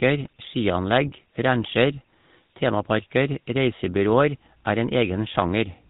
skianlegg, rancher, temaparker, reisebyråer er en egen sjanger.